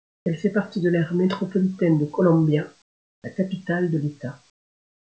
Elle fait partie de l'aire métropolitaine de Columbia, la capitale de l'État.